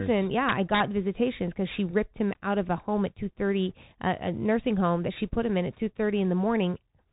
reason, yeah, I got visitations because she ripped him out of a home at two thirty, uh, a nursing home that she put him in at two thirty in the morning,